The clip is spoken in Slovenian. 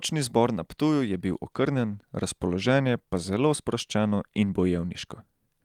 zbor na Ptuju je bil okrnjen, razpoloženje pa zelo sproščeno in bojevniško.